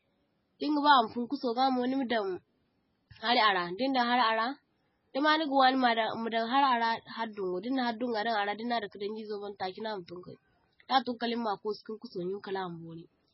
dinga ba ama fun kuso ga mo nima daŋ hari ara diŋ dan hari ara diŋ ma niga wani ma daŋ madaŋ hari ara har dungo, diŋ na har dunga daŋ ara din na dake danji zo bon take naga tun kai. Da tum kaliŋ ma kosu ka kuso yuŋ kala ma bori,